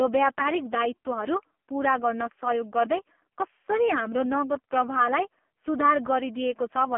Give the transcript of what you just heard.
व्यापारिक दायित्वहरू पुरा गर्न सहयोग गर्दै कसरी हाम्रो नगद प्रवाहलाई सुधार गरिदिएको छ